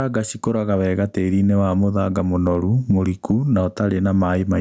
cikūraga wega tīrinī wa mūthanga mūnoru, mūriku na ūtarī na maī